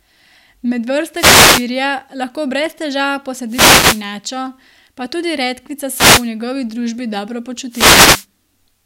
Med vrste krompirja lahko brez težav posadite špinačo, pa tudi redkvica se bo v njegovi družbi dobro počutila.